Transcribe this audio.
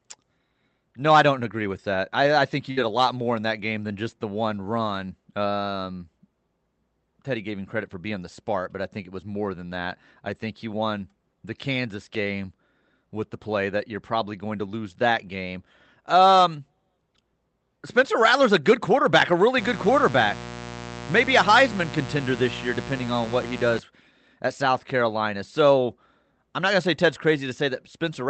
No, I don't agree with that. I, I think he did a lot more in that game than just the one run. Um, Teddy gave him credit for being the spark, but I think it was more than that. I think he won the Kansas game with the play that you're probably going to lose that game. Um, Spencer Rattler's a good quarterback, a really good quarterback. Maybe a Heisman contender this year, depending on what he does at South Carolina. So I'm not going to say Ted's crazy to say that Spencer